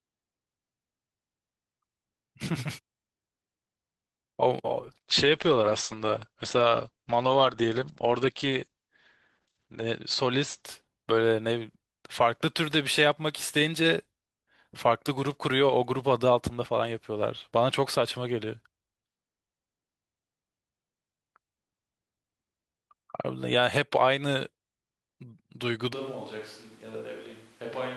O, o- şey yapıyorlar aslında. Mesela Manowar diyelim. Oradaki ne, solist böyle ne farklı türde bir şey yapmak isteyince farklı grup kuruyor. O grup adı altında falan yapıyorlar. Bana çok saçma geliyor. Abi ya hep aynı duyguda mı olacaksın ya da ne bileyim hep aynı